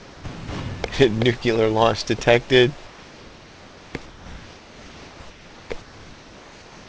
Nuclear launch detected.